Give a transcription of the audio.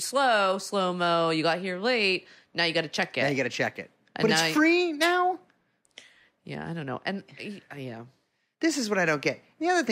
slow, slow mo. You got here late. Now you got to check it. Now you got to check it. And but it's free now? Yeah, I don't know. And uh, yeah. This is what I don't get. The other